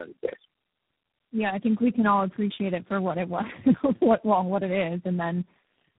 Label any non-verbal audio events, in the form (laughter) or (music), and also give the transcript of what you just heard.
of these days. Yeah, I think we can all appreciate it for what it was, (laughs) what well, what it is, and then